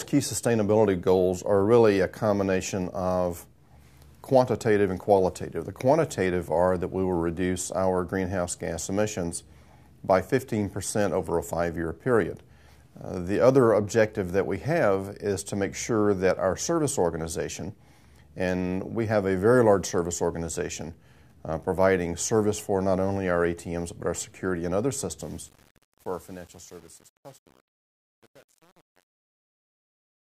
key sustainability goals are really a combination of quantitative and qualitative. The quantitative are that we will reduce our greenhouse gas emissions by 15% over a five-year period. Uh, the other objective that we have is to make sure that our service organization, and we have a very large service organization uh, providing service for not only our ATMs but our security and other systems for our financial services customers, that that service organization uh,